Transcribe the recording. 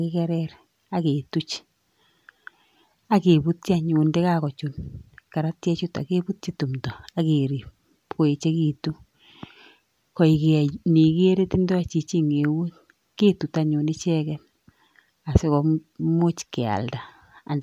kakakikerer AK ketuch akebutchi anyun ndekakochun kararatyet chutok AK kerib agoi koechekitu koigeichi igere tindoi chichi eng